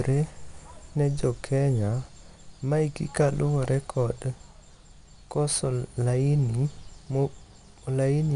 ne jokenya, maeki kaluwore kod koso laini